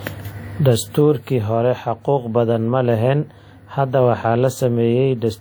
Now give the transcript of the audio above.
Dastuurkii hore xuquuq badan ma lahayn. Hadda waxaa la sameeyay